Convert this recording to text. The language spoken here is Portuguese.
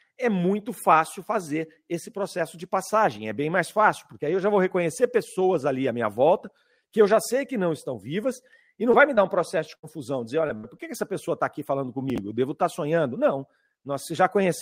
é muito fácil fazer esse processo de passagem. É bem mais fácil, porque aí eu já vou reconhecer pessoas ali à minha volta que eu já sei que não estão vivas e não vai me dar um processo de confusão, dizer, olha, mas por que essa pessoa está aqui falando comigo? Eu devo estar tá sonhando? Não. Nós já conhecemos